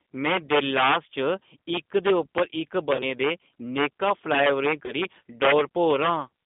मैं डल्लेस च इक दे उप्पर इक बने दे नेकां फ्लाईओवरें करी डौर-भौर आं।